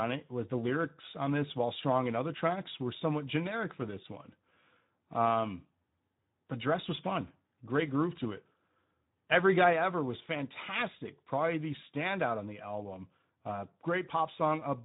on it was the lyrics on this, while strong in other tracks, were somewhat generic for this one. Um, but Dress was fun. Great groove to it. Every Guy Ever was fantastic, probably the standout on the album. Uh, great pop song,